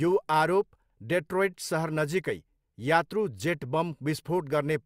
यो आरोप डेट्रोइट सहर नजिकै यात्रु जेट बम विस्फोट गर्ने